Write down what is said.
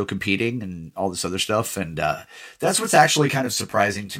competing and all this other stuff. And uh, that's what's actually kind of surprising to